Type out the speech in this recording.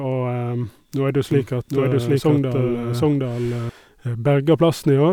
Og nå er det jo slik at Sogndal berga plassen i år.